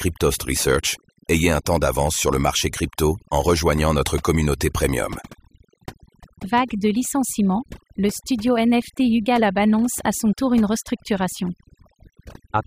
Cryptost Research. Ayez un temps d'avance sur le marché crypto en rejoignant notre communauté premium. Vague de licenciements, le studio NFT Ugalab annonce à son tour une restructuration. Après